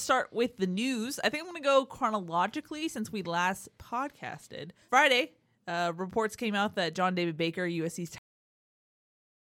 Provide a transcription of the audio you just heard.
start with the news. I think I'm going to go chronologically since we last podcasted. Friday, uh, reports came out that John David Baker, USC's tight